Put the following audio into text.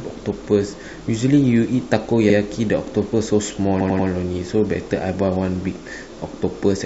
octopus usually you eat takoyaki the octopus so small only so better I buy one big octopus